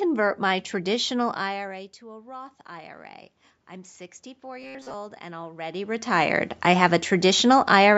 convert my traditional IRA to a Roth IRA? I'm 64 years old and already retired. I have a traditional IRA